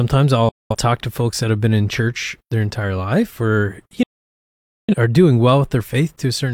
sometimes I'll talk to folks that have been in church their entire life, or you are doing well with their faith to a certain